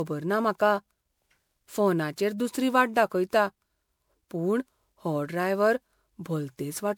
खबर ना म्हाका. फोनाचेर दुसरी वाट दाखयता, पूण हो ड्रायव्हर भलतेच वाटेन